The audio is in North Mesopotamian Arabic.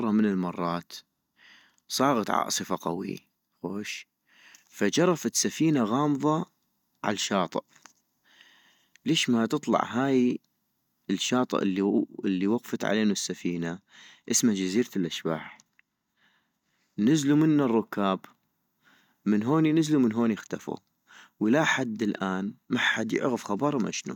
من المرات صاغت عاصفة قوي، خوش، فجرفت سفينة غامضة عالشاطئ، ليش ما تطلع هاي الشاطئ الي وقفت علينو السفينة اسما جزيرة الاشباح، نزلو منا الركاب من هوني نزلو من هوني اختفو ، والى حد الآن محد يعغف خبرم اشنو